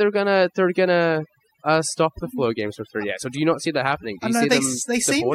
they're gonna they're gonna uh, stop the flow games for 3DS. So do you not see that happening? Do oh, you know, see they, them they seem